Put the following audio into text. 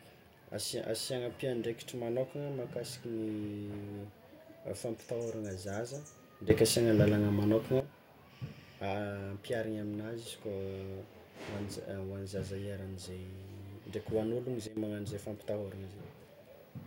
asi- asiàgna mpiandraikitry magnokana mahakasiky ny a fampitahôrana zaza ndraiky asiàgna lalàna magnokana ampiariny aminazy izy koa mani- hoan'ny zaza iharan'izay ndraiky hoan'ologno izay magnagno zay fampitahorana zay.